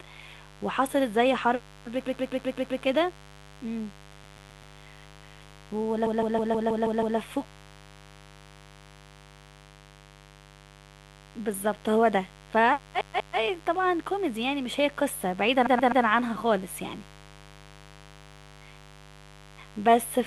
وحصلت زي حرب كده امم ولفوه بالظبط هو ده فطبعا كوميدي يعني مش هي قصة بعيدا عنها خالص يعني بس